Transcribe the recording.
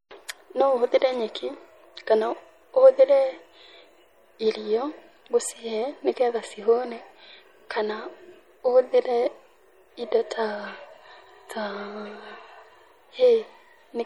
No ũhũthĩre nyeki kana ũhũthĩre irio ũcihe nĩ getha cihũne kana ũhũthĩre indo ta hay nĩ